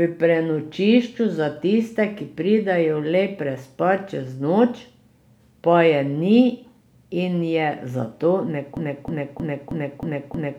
prenočišču za tiste, ki pridejo le prespat čez noč, pa je ni in je zato nekoliko